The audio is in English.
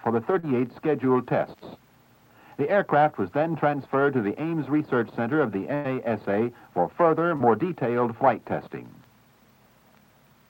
for the 38 scheduled tests. The aircraft was then transferred to the Ames Research Center of the NASA for further, more detailed flight testing.